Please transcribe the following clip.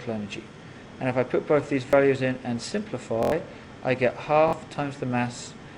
energy. And if I put both these values in and simplify, I get half times the mass